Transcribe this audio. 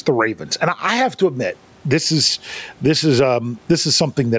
the Ravens, and I have to admit, this is this is um, this is something that